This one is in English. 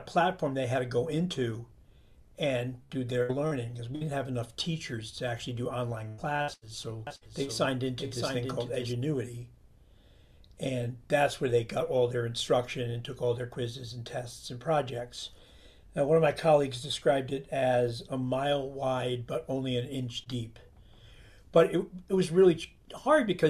platform they had to go into and do their learning because we didn't have enough teachers to actually do online classes, so they signed into this thing called Edgenuity, and that's where they got all their instruction and took all their quizzes and tests and projects. Now, one of my colleagues described it as a mile wide but only an inch deep. But it, it was really hard because